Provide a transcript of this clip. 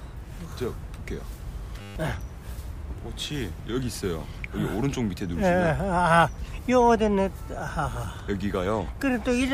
저 볼게요. 네. 꽃이 여기 있어요. 여기 예. 오른쪽 밑에 누르시면. 네. 아, 요 어디는 아. 여기가요. 그래 또 이제